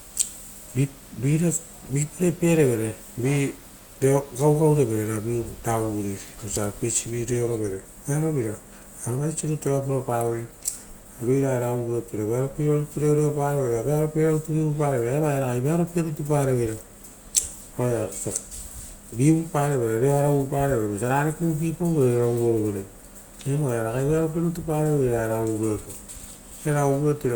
gaugaurevere, ra uvuri osia a peisivi reorovere. Vearovira, vearovaisi rutu eva pura pavoi roira ia era ovuveoto ira vearopie vira rutu reoreparo veira ora vearo pievira rutu vi ruvuparvere eva oia ragai vearopie rutu pareveira, vaoia osia viuvuparevere, reoara uvuparevere, vosia rare kupie pauvere ra uroro. Eva oaia ragai vearo pie rutu pareveira era ovuveoto. Era ovuveoto